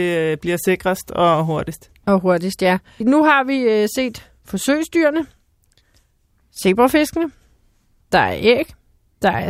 øh, bliver sikrest og hurtigst. Og hurtigst, ja. Nu har vi øh, set forsøgsdyrene zebrafiskene, der er æg, der er